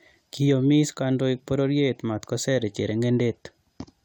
Kiyomis kandoik pororyet matkoser chereng'endet